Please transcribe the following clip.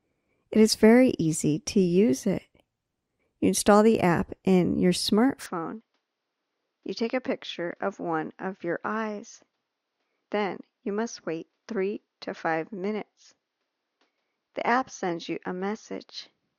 It is very easy to use it. You install the app in your smartphone. You take a picture of one of your eyes. Then you must wait three to five minutes. The app sends you a message.